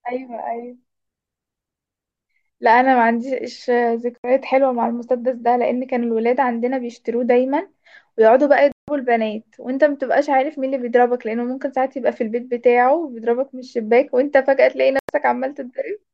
ايوه ايوه لا انا ما عنديش ذكريات حلوه مع المسدس ده لان كان الولاد عندنا بيشتروه دايما ويقعدوا بقى يضربوا البنات وانت ما بتبقاش عارف مين اللي بيضربك لانه ممكن ساعات يبقى في البيت بتاعه بيضربك من الشباك وانت فجأة تلاقي نفسك عمال تتضرب